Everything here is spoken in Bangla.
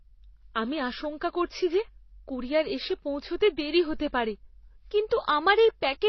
আমি আশঙ্কা করছি যে কুরিয়ার এসে পৌঁছতে দেরি হতে পারে, কিন্তু আমার এই প্যাকেটটা